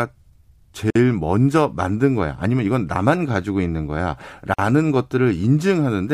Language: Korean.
제일 먼저 만든 거야. 아니면 이건 나만 가지고 있는 거야. 라는 것들을 인증하는데